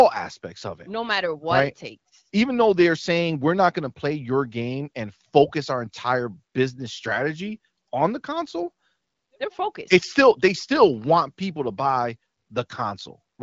aspects of it. No matter what right? it takes. Even though they're saying we're not going to play your game and focus our entire business strategy on the console, they're focused. It's still they still want people to buy the console,